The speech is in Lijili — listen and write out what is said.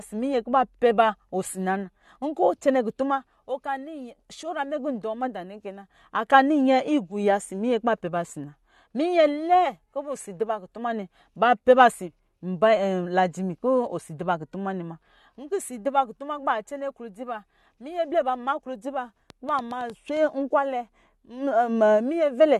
ɔsɔ nyɛ kɔ apɔɔ si na nɛ nkɔ cɛnɛ kutuma shɔra mɛ kɔ ndɔ mada nɛkɛ na aka ni nyɛ kɔ angɔ iya ɔsɔ yɛ kɔ apɔɔ si nanɛ miyɛ lɛɛ kɔ osi du ba kutuma nɛ ba pɛ ba osi najimi kɔ osi dɔ ba kutuma ne ma. Nki si di ba kutuma kɔ ba cɛnɛ aklodzi minyɛ bla ma aklodzi ba kɔ ba ma swenkwalɛ, miyɛvɛvɛ